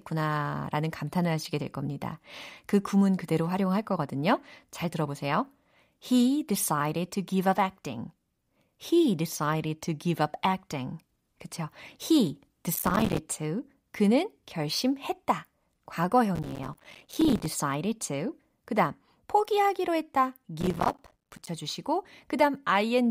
있구나. 라는 감탄을 하시게 될 겁니다. 그 구문 그대로 활용할 거거든요. 잘 들어보세요. He decided to give up acting. He decided to give up acting. 그쵸? He decided to 그는 결심했다. 과거형이에요. He decided to. 그 다음, 포기하기로 했다. give up. 붙여주시고, 그 다음, ing,